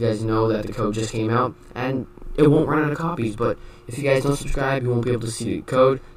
guys know that the code just came out. And it won't run out of copies. But if you guys don't subscribe, you won't be able to see the code.